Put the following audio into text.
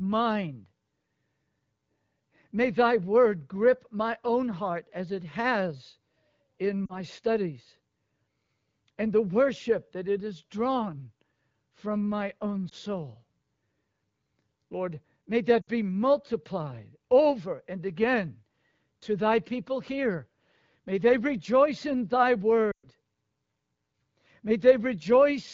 mind May thy word grip my own heart as it has in studies, and the worship that it has drawn from my own soul. Lord, may that be multiplied over and again to thy people here. May they rejoice in thy word. May they rejoice